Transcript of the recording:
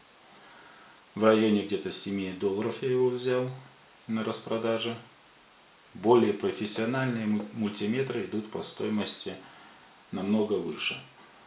в районе где-то 7 долларов я его взял на распродаже. Более профессиональные мультиметры идут по стоимости намного выше.